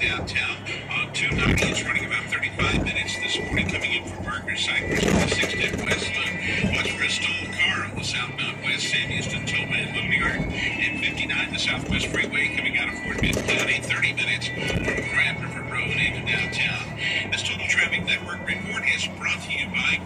downtown. On uh, 290, it's running about 35 minutes this morning. Coming in from Barker Cypress on the 610 West Loop. Watch for a stalled car on the southbound West Sam Houston Tollway and Looney Yard. And 59, the Southwest Freeway, coming out of Fort Bend County, 30 minutes from Grand River Road into downtown. This Total Traffic Network report is brought to you by